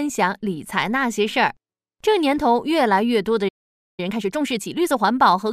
享理财那些事儿。这年头，越来越多的人开始重视起绿色环保和